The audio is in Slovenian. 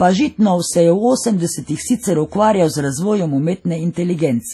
Pažitnov se je v osemdesetih sicer ukvarjal z razvojem umetne inteligence.